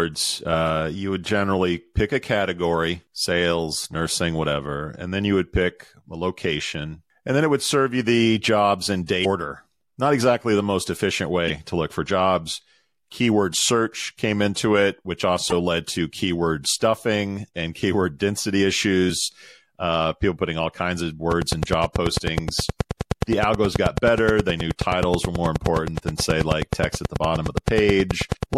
boards, uh, you would generally pick a category, sales, nursing, whatever, and then you would pick a location, and then it would serve you the jobs in date order. Not exactly the most efficient way to look for jobs keyword search came into it, which also led to keyword stuffing and keyword density issues uh, people putting all kinds of words in job postings. The algos got better. They knew titles were more important than, say, like text at the bottom of the page.